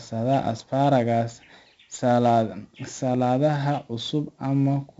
darsadaa Asparagus ka saladaha cusub ama ku